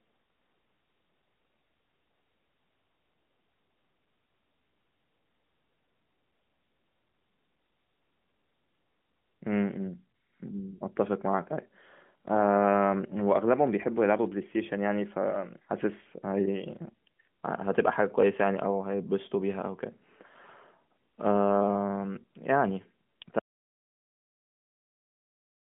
امم أمم، اتفق معاك ايوه آه واغلبهم بيحبوا يلعبوا بلاي ستيشن يعني فحاسس هي هتبقى حاجة كويسة يعني او هيتبسطوا بيها او كده آم، يعني طب